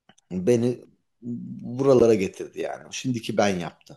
Beni buralara getirdi yani. Şimdiki ben yaptı.